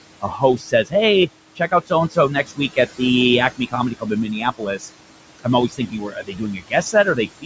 a host says hey check out so and so next week at the acme comedy club in minneapolis i'm always thinking are they doing a guest set are they